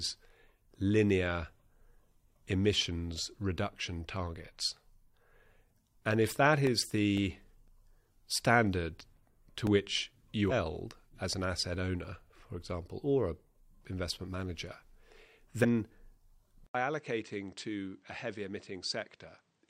linear emissions reduction targets. And if that is the standard to which you held as an asset owner, for example, or an investment manager, then by allocating to a heavy emitting sector,